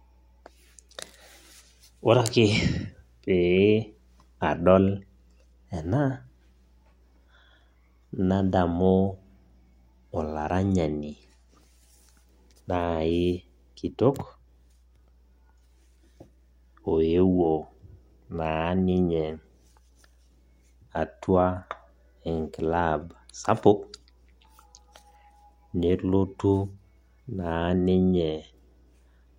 Ore ake pee adol ena, nadamu olaranyani nai kitok, oewuo naa ninye atua enklab sapuk, nelotu naa ninye